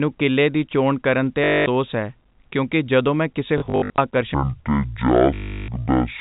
ਕਿਲ੍ਹੇ ਦੀ ਚੋਣ ਕਰਨ 'ਤੇ ਅਫ਼ਸੋਸ ਹੈ, ਕਿਉਂਕਿ ਜਦੋਂ ਮੈਂ ਕਿਸੇ ਹੋਰ ਆਕਰਸ਼ਣ 'ਤੇ ਜਾ ਸਕਦਾ